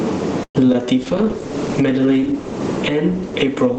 Latifah Madelyn and April